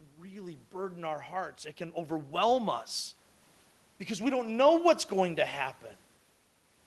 can really burden our hearts, it can overwhelm us because we don't know what's going to happen.